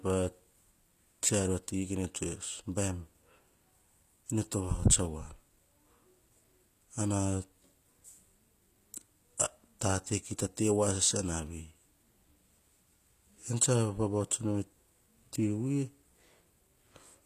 pa tsi ar vati. Kene tsoe baim! Ane to vahot avoan, ar na tate kita te voasasa na vei. An tsa vavahots noma ti vui,